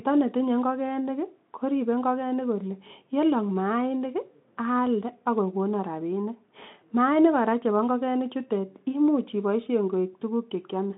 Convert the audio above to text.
netinye ing'okenik koribe ing'okenik kolee yelok mainik aalde akokonon rabinik, mainik kora chebo ing'okeni chutet imuch iboishen koik tukuk chekiome